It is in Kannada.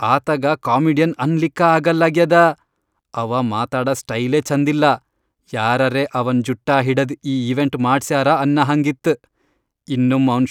ಆತಗ ಕಾಮಿಡಿಯನ್ ಅನ್ಲಿಕ್ಕ ಆಗಲ್ಲಾಗ್ಯಾದ ಅವಾ ಮಾತಾಡ ಸ್ಟೈಲೇ ಛಂದಿಲ್ಲಾ, ಯಾರರೇ ಅವನ್ ಜುಟ್ಟಾ ಹಿಡದ್ ಈ ಇವೆಂಟ್ ಮಾಡ್ಸ್ಯಾರ ಅನ್ನಹಂಗ್ ಇತ್. ಇನ್ನೊಮ್ಮ್ ಅವ್ನ್